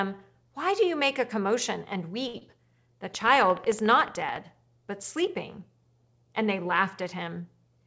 them, Why do you make a commotion and weep? The child is not dead, but sleeping. And they laughed at him.